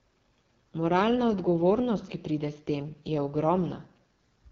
Moralna odgovornost, ki pride s tem, je ogromna.